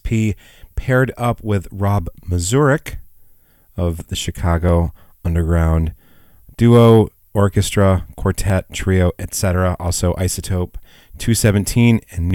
paired up with Rob Mazurek of the Chicago Underground Duo, Orchestra, Quartet, Trio, etc., also Isotope 217, and